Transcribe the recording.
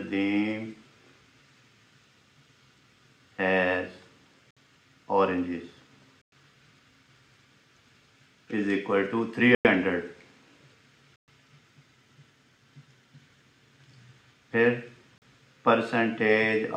Nadeem has is equal to three 300 फिर percentage